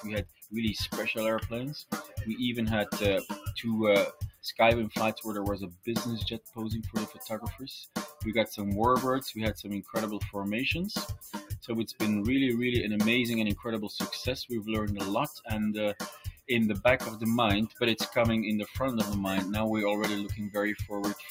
we had really special airplanes. We even had uh, two. Uh, skywing flats where there was a business jet posing for the photographers. We got some warbirds, we had some incredible formations. So it's been really, really an amazing and incredible success. We've learned a lot and uh, in the back of the mind, but it's coming in the front of the mind. Now we're already looking very forward